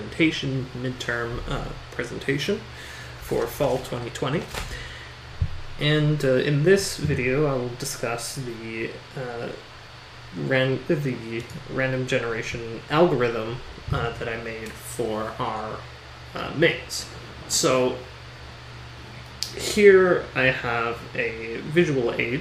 Implementation midterm uh, presentation for fall 2020. And uh, in this video, I will discuss the, uh, ran the random generation algorithm uh, that I made for our uh, mains. So here I have a visual aid.